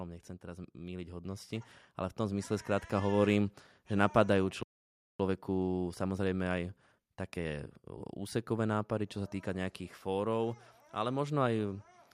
nechcem teraz míliť hodnosti, ale v tom zmysle skrátka hovorím, že napadajú človeku samozrejme aj také úsekové nápady, čo sa týka nejakých fórov, ale možno aj